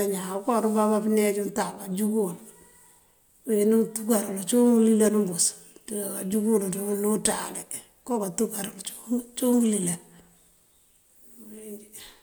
dibañaan, okáa rúka káneej dí untamb uwin ajúngul këëwin untúkárël. nciwun ulilan ubus. Ajúngëwël ní unţáali oko kantukarël unciwun ulilan.